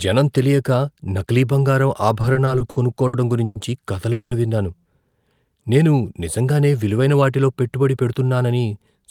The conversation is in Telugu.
జనం తెలియక నకిలీ బంగారు ఆభరణాలు కొనుక్కోవడం గురించి కథలు విన్నాను, నేను నిజంగానే విలువైన వాటిలో పెట్టుబడి పెడుతున్నానని